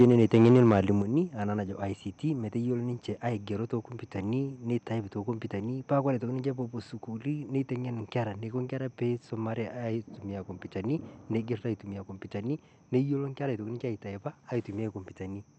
ene niteng'eni ilmalimuni enaa naji ict metayiolo ninje aigero nitype tokompiutani neyiolou ninje wore pepuo sukuluni nitengen inkera eniko pisumare aitumia kompiutani neyiolou inkera aitumia aigero